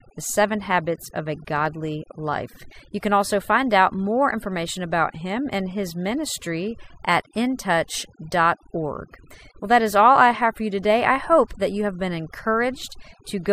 The Seven Habits of a Godly Life. You can also find out more information about him and his ministry at intouch.org. Well, that is all I have for you today. I hope that you have been encouraged to go